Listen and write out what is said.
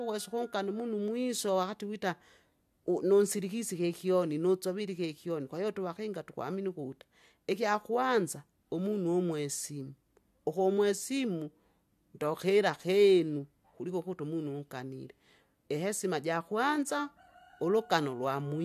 ukunagana umunu mwiso wakati wita, u- nunsilikisi kikyoni nunsovile ikikyoni, kwahiyo tuwakinga tukwamini ukuta. Ikyakwanza, umunu umwesimu, ukumwesimu, ndokila kinu, kuliko ukuto umunu unkanile, ihesima jakwanza, ulugano lwamwiso,